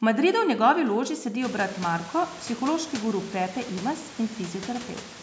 V Madridu v njegovi loži sedijo brat Marko, psihološki guru Pepe Imaz in fizioterapevt.